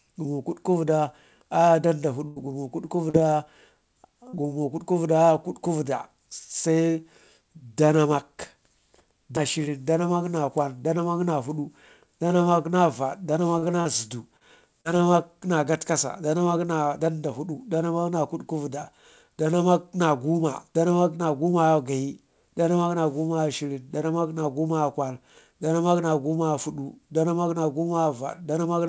gumu gutkuvida ayawo dandafudu, gumu gutkuvida ayawo kutkivida, Danarnak, dnanamak naguma shirin, danamakna guma kwan, danamakna guma fudu danamak na guma vad, danamak naguma zudu, danamkna guma katkasa, danamakna guma dandafudu, danamakna guma kutkuvida, danamakna guma, danamakna guma gayi, nanamak naguma shirin, danamakna guma kwan, danamakna guma fudu danamak na guma vad, danamakna